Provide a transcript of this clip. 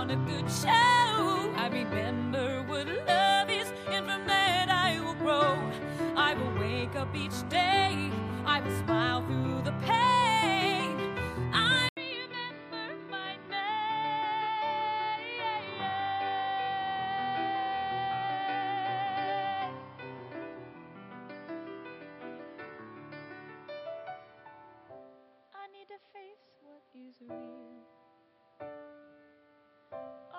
a good show. I remember what. face what is real.